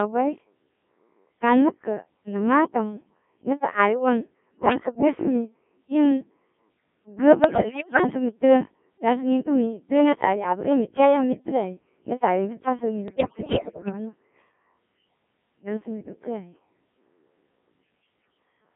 agwagwai, kan nə kə' nə' matamu. Mebartə ari on dan sə gəsimi in gəbələrə dan sə mi təə' dan sə niŋkə' mi təə' nebartə' ari abə ryə mi tyay ən mi tə'ə' ai. Nebartə' ari ən tan sə mi kə gəsimi yakəl wanə- dan sə mikə tə'ə ay.